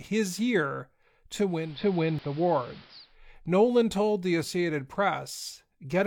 his year to win awards. Nolan told the Associated Press, Getting